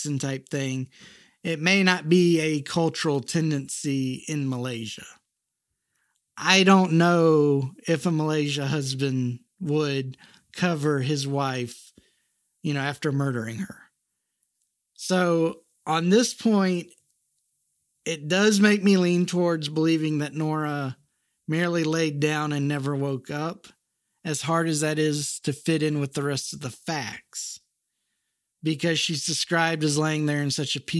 type thing. It may not be a cultural tendency in Malaysia. I don't know if a Malaysia husband would cover his wife, you know, after murdering her. So on this point, it does make me lean towards believing that Nora merely laid down and never woke up, as hard as that is to fit in with the rest of the facts, because she's described as laying there in such a